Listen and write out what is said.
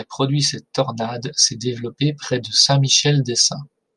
a produit cette tornade s’est développée près de Saint-Michel-des-Saints.